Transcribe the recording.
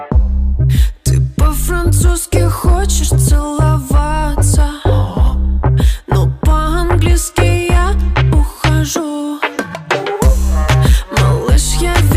целоваться Но по-английски я ухожу Малыш, я